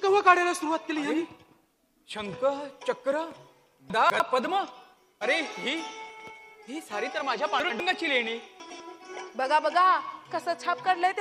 कव्हा काढायला सुरुवात केली यांनी शंख चक्र गदा पद्म अरे ही ही सारी तर माझ्या पांडुरंगाची लेणी बघा बघा कसं छाप काढलंय ते